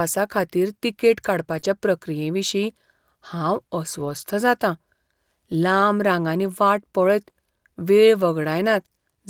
प्रवासाखातीर ticket काडपाचे प्रक्रियेविशीं हांव अस्वस्थ जातां , लांब रांगांनी वाट पळयत वेळ वगडायनात